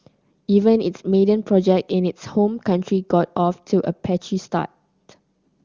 even its maiden project in its home country got off to a patchy start